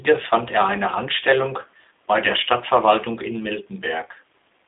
fand er eine Anstellung bei der Stadtverwaltung in Miltenberg.